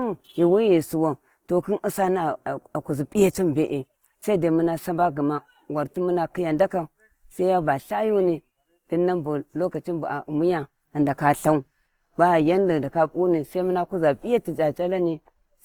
mana ghuwi ghi suwan ta khin usani a kuzi p`iyatin bee sai daimuna saba ngwartin guma muna khinya ndaka sai gma ya baga llhayuni ghi ndaka lllthau ba yaudi ghi ndaka p`uni sai mun kuza p`iyati c`acalani